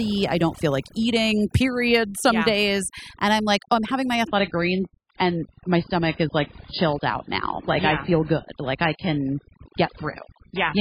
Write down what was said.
I don't feel like eating, period, some yeah. days. And I'm like, oh, I'm having my athletic greens and my stomach is like chilled out now. Like yeah. I feel good. Like I can get through. Yeah. You